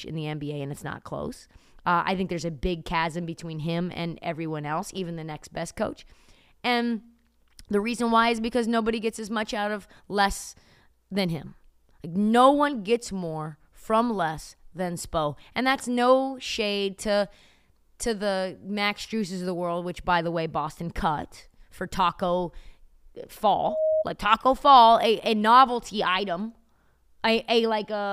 in the NBA, and it's not close. Uh, I think there's a big chasm between him and everyone else, even the next best coach. And the reason why is because nobody gets as much out of less than him. Like, no one gets more from less than Spo. And that's no shade to to the Max Struses of the world, which by the way Boston cut for Taco Fall, like Taco Fall, a, a novelty item, a, a like a